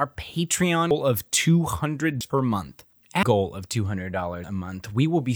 our Patreon goal of $200 per month. At goal of $200 a month, we will be